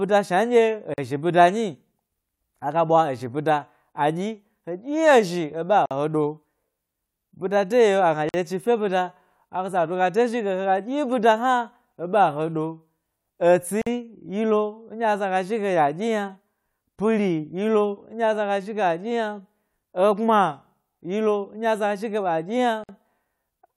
Aɓida shna ndye ezhni bida nyi aga ɓwa ezhi ɓida aɗyi, he dyi ezhi e ɓa he ɗo, ɓida de yeo agna dye chifye ɓeda azado ga de zhi ge hega dyi ɓida hna eɓa he ɗo, etsi yilo ndye aza ga zhige dye a dyi yna, piri yi lo nɗye aza ga zhige a ɗyi yna egbma yi lo nɗye aza ga zhige a ɗyi yna